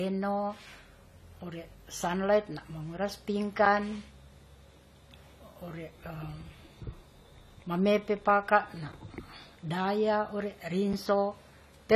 deno ore sunlight na' manguras pingkan ore mamepe paka na daia ore, rinso